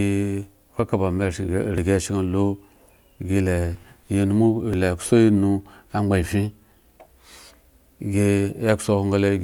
si kaka ba me eshen elo si le enu ezo erun agban afin si ezo hwo sale si